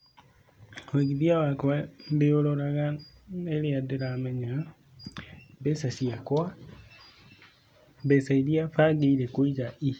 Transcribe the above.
Wũigithia wakwa ndĩũroraga rĩrĩa ndĩramenya mbeca ciakwa, mbeca iria bangĩire kũiga